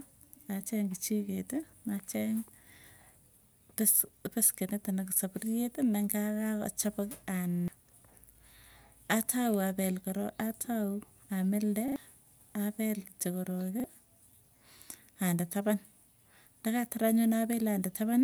acheng kichiketi acheng peskenit ana ko sapurieti ne nga kakochopoki ande. Atau apel korok atau amilde apel kityo korooki, ande tapan nakatar anyone ande tapani